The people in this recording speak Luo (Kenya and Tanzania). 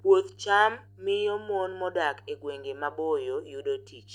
Puoth cham miyo mon modak e gwenge maboyo yudo tich